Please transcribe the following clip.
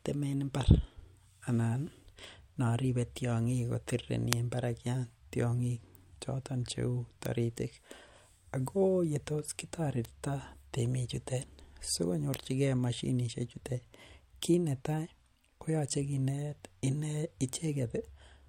nongitemen mbar anan noribe tiong'ik kotirireni en barakyat, tiong'ik choton cheu toritik, ako yetos kitoretito temik chutet sikonyor mashinisiek chutet, kiit netai koyoche kineet icheget ii